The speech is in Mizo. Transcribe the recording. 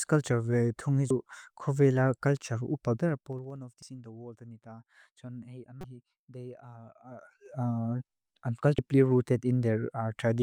culture ve Thongizhu Khorweila culture upadarapur one of the in the world anita. Chon hei anmanihi. They are culturally deeply rooted in their